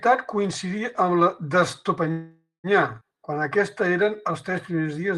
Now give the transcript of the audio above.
coincidia amb la d'Estopanyà, quan aquesta eren els tres primers dies